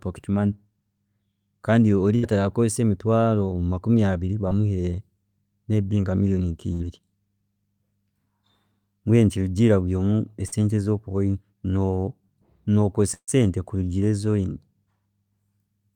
pocket money kandi oriiya tarakozese emitwaaro makumi abiri kandi bamuhiire may be nka million nka ibiri, mbwenu nikirugiirira buri omwe esente ezi orikuba oyine, no- nokozesa esente kurugiirira ezi oyine,